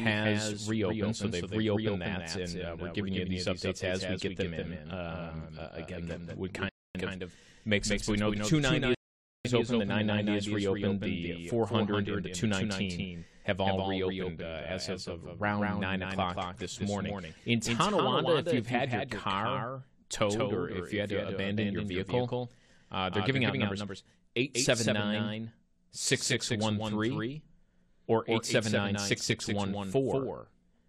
has reopened, so they've reopened that, and uh, we're giving you these updates as we get them in. Um, uh, again, that would kind of make sense, but we know the 290 is open, the 990 is reopened, the 400 and the 219 have all reopened uh, as of around 9 o'clock this morning. In Tonawanda, if you've had your car towed or if you had to abandon your vehicle, uh, they're giving out numbers 879 6613 or 879 6614.